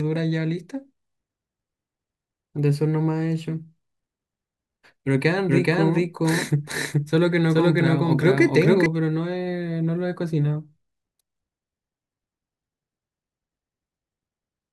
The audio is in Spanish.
verduras ya listas, de esos no más he hecho. Pero quedan ricos, solo que no he comprado. O creo que tengo, pero no he- no lo he cocinado.